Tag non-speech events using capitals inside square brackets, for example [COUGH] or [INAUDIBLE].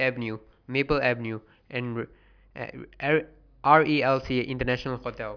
Avenue Maple Avenue and [UNINTELLIGIBLE] R E L C International Hotel